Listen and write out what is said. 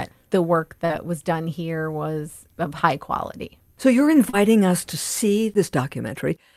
the work that was done here was of high quality. So you're inviting us to see this documentary,